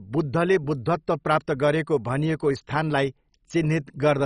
बुद्धले बुद्धत्व प्राप्त गरेको भनिएको स्थानलाई चिह्नित